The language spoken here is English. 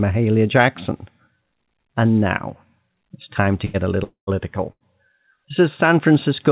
Mahalia Jackson. And now, it's time to get a little political. This is San Francisco